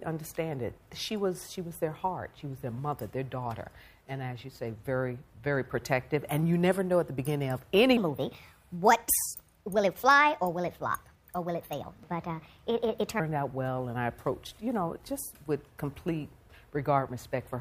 understand it. She was she was their heart. She was their mother, their daughter, and as you say, very very protective. And you never know at the beginning of any movie, what will it fly or will it flop or will it fail? But uh, it, it, it turned out well, and I approached you know just with complete regard, respect for